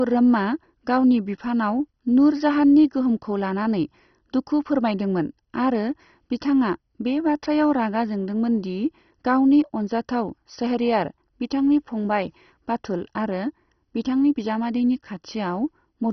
खुर्रमआ गावनि बिफानाव नूर जाहाननि गोहोमखौ लानानै दुखु फोरमायदोंमोन आरो बिथाङा बे बाथ्रायाव रागा जोंदोंमोन दि गावनि अनजाथाव शहरयार, बिथांनि फंबाय बाथुल आरो बिथांनि बिजामादैनि खाथियाव